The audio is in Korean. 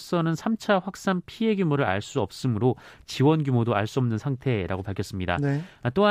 3차 확산 피해 규모를 알 수 없으므로 지원 규모도 알 수 없는 상태라고 밝혔습니다. 네. 아, 또한